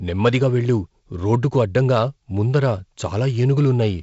నెమ్మదిగా వెళ్ళు. రోడ్డుకు అడ్డంగా ముందర చాలా ఏనుగులు ఉన్నాయి.